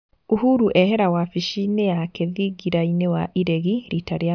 Uhuro ehera wabisi yake thingira-inĩ wa iregi rita rĩa